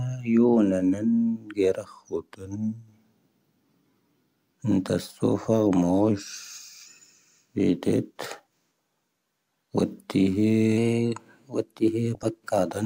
ⵊoⵓⵏⴰⵏⴰⵏ ⴳⵉⵔⴰ ⴽⵀⵓⵜⴰⵏ. ⴷⴰⵏ ⵜⴰⵙⵓⴼⴰⵏ ⵎoⵓⵙⵀ. ⵍ'ⵉⴷⴷⵉⵜ. ⵡⴰⴷ ⵜⵉⵢⵀⴻ. ⵡⴰⴷ ⵜⵉⵢⵀⴻ ⴱⴰⴽⵇⴰⴷⴰⵏ